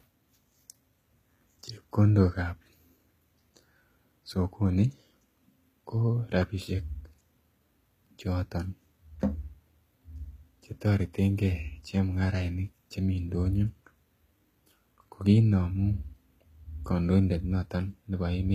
Chepkondok chebo sokoni ko rabisiek choton Che toretengei chemungarainik chemi ndonyo ko kinomu kandoindet noton nebo emet